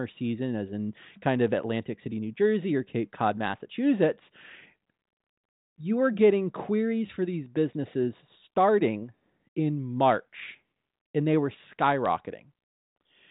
season, as in kind of Atlantic City, New Jersey, or Cape Cod, Massachusetts, you are getting queries for these businesses starting in March, and they were skyrocketing